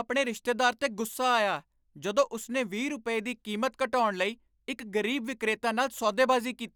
ਆਪਣੇ ਰਿਸ਼ਤੇਦਾਰ 'ਤੇ ਗੁੱਸਾ ਆਇਆ ਜਦੋਂ ਉਸ ਨੇ ਵੀਹ ਰੁਪਏ, ਦੀ ਕੀਮਤ ਘਟਾਉਣ ਲਈ ਇੱਕ ਗ਼ਰੀਬ ਵਿਕਰੇਤਾ ਨਾਲ ਸੌ ਦੇਬਾਜ਼ੀ ਕੀਤੀ